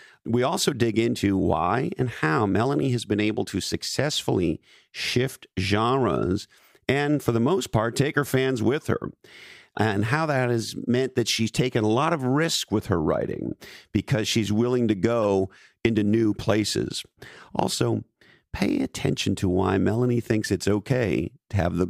We also dig into why and how Melanie has been able to successfully shift genres and, for the most part, take her fans with her, and how that has meant that she's taken a lot of risk with her writing because she's willing to go into new places. Also, pay attention to why Melanie thinks it's okay to have the